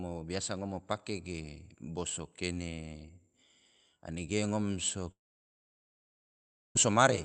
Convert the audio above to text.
biasa ngone fo pake bosos kene, biasa ngone so boso mare,